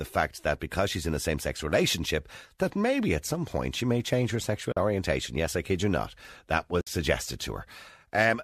fact that because she's in a same sex relationship, that maybe at some point she may change her sexual orientation. Yes, I kid you not. That was suggested to her. Um,